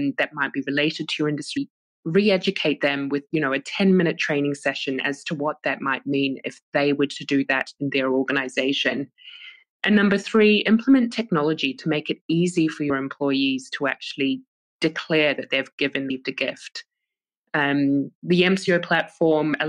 that might be related to your industry, re-educate them with you know a 10 minute training session as to what that might mean if they were to do that in their organization and number three implement technology to make it easy for your employees to actually declare that they've given received a gift um, the mco platform